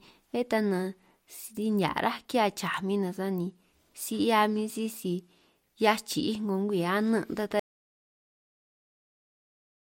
bé ta nanj si nihia' ráj ki'hiaj chaj min nanj sani si 'hia min sisi 'hiaj chiij 'ngo ngwii anan' ta ta